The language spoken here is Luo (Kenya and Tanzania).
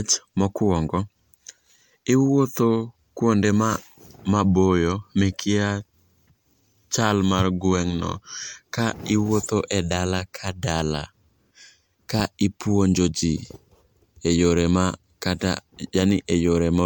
mokwongo, iwuotho kuonde maboyo mikia chal mar gweng'no ka iwuotho e dala ka dala ka ipuonjo ji e yore